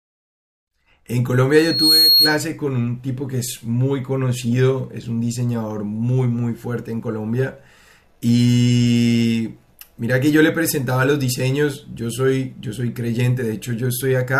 en Colombia yo tuve clase con un tipo que es muy conocido, es un diseñador muy, muy fuerte en Colombia Y mira que yo le presentaba los diseños, yo soy, yo soy creyente, de hecho yo estoy acá,